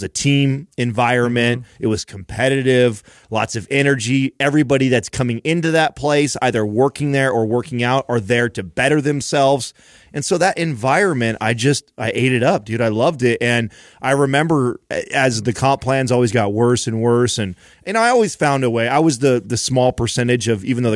a team environment. Mm-hmm. It was competitive, lots of energy. Everybody that's coming into that place, either working there or working out, are there to better themselves. And so that environment, I just, I ate it up, dude. I loved it. And I remember as the comp plans always got worse and worse. And, and I always found a way. I was the, the small percentage of, even though the